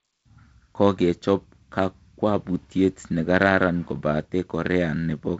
kokechob kaakwapuutyet ne kararan kobate Korea nebo